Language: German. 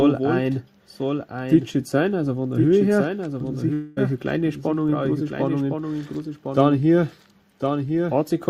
pro Volt soll ein Widget sein, also von der Höhe her. Also ich hier kleine Spannungen, große Spannungen. Dann hier AC-Kopplung,